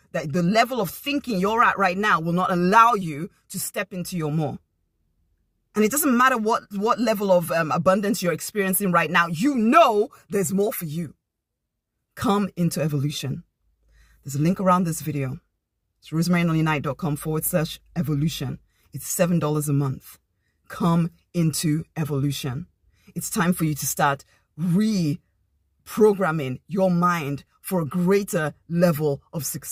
that the level of thinking you're at right now will not allow you to step into your more. And it doesn't matter what, what level of um, abundance you're experiencing right now, you know there's more for you. Come into evolution. There's a link around this video. It's rosemarynonnyknight.com forward slash evolution. It's $7 a month. Come into evolution. It's time for you to start reprogramming your mind for a greater level of